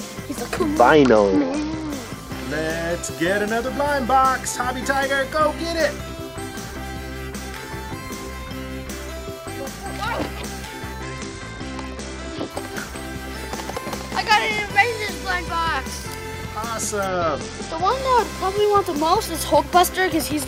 Albino. Let's get another blind box. Hobby Tiger, go get it. I got an Avengers blind box. Awesome. The one that I would probably want the most is Hulkbuster because he's